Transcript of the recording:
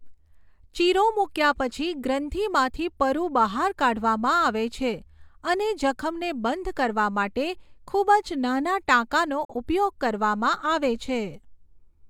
ચીરો મુક્યા પછી ગ્રંથિમાંથી પરુ બહાર કાઢવામાં આવે છે અને જખમને બંધ કરવા માટે ખૂબ જ નાના ટાંકાનો ઉપયોગ કરવામાં આવે છે.